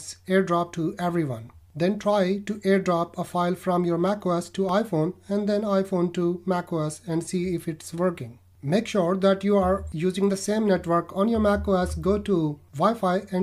AirDrop to everyone. Then try to airdrop a file from your macOS to iPhone and then iPhone to macOS and see if it's working. Make sure that you are using the same network on your macOS. Go to Wi-Fi and